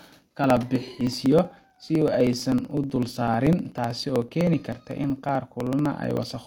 kala bixiyo si aysan is dul saarin, taas oo keeni karta inay qaar kululaan ama